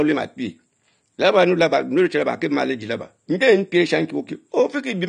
emapie, le cabane laba rame. nruen ruch chie hie majie laba, nje mpiel leshain kiewokie efimis bin